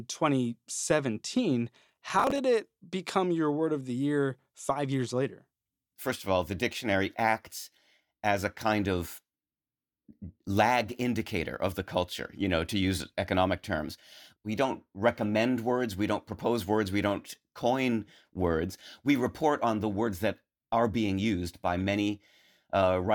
2017. How did it become your word of the year 5 years later? First of all, the dictionary acts as a kind of lag indicator of the culture, you know, to use economic terms. We don't recommend words, we don't propose words, we don't coin words. We report on the words that are being used by many uh,